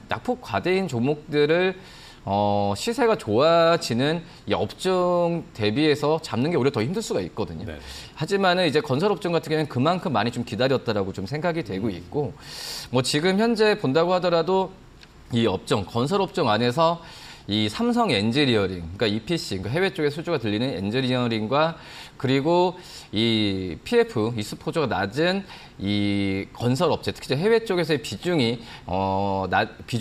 낙폭 과대인 종목들을 어, 시세가 좋아지는 이 업종 대비해서 잡는 게 오히려 더 힘들 수가 있거든요. 네. 하지만은 이제 건설 업종 같은 경우는 그만큼 많이 좀 기다렸다라고 좀 생각이 되고 음. 있고 뭐 지금 현재 본다고 하더라도 이 업종 건설 업종 안에서 이 삼성 엔지니어링, 그러니까 EPC, 그러니까 해외 쪽에 수주가 들리는 엔지니어링과 그리고 이 PF, 이스포저가 낮은 이 건설 업체, 특히 해외 쪽에서의 비중이 어, 낮, 비중이